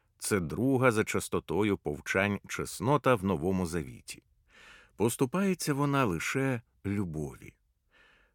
це друга за частотою повчань чеснота в Новому Завіті. Поступається вона лише любові.